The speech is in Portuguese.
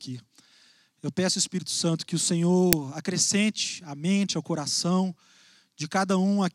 aqui. Eu peço, Espírito Santo, que o Senhor acrescente a mente, ao coração de cada um